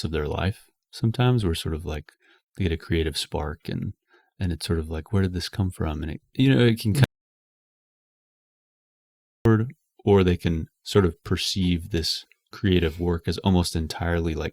of their life. Sometimes where sort of like they get a creative spark and and it's sort of like where did this come from? And it, you know it can kind Lord, or they can sort of perceive this creative work as almost entirely like